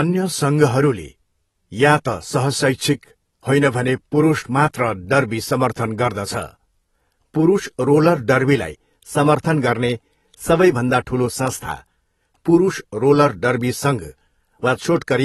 अन्य सङ्घहरूले या त सहशैक्षिक, होइन भने पुरुषमात्र डर्बी समर्थन गर्दछ, पुरुष रोलर डर्बीलाई समर्थन गर्ने सबैभन्दा ठुलो संस्था पुरुष रोलर डर्बी सङ्घ वा छोटकरीमा